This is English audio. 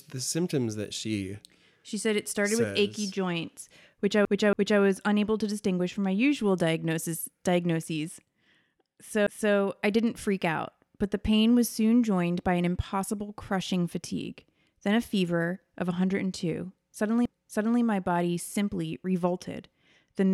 the symptoms that she. She said it started says, with achy joints, which I was unable to distinguish from my usual diagnosis diagnoses. So I didn't freak out, but the pain was soon joined by an impossible crushing fatigue, then a fever of 102. Suddenly my body simply revolted. The